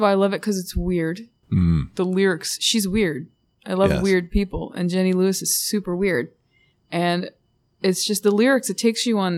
all, I love it because it's weird. Mm. The lyrics, she's weird. I love yes. weird people, and Jenny Lewis is super weird, and it's just the lyrics. It takes you on